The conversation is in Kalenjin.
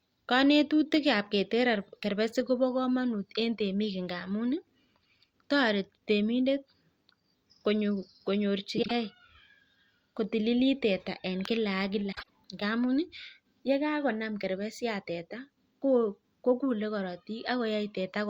Konetutikab keter kerbesik kobo komonut eng temik ndamun toreti temindet konyorchigei kotililit teta eng kila ak kila. ngamun yekakonam kerbesik teta kokulei korotik akoyai teta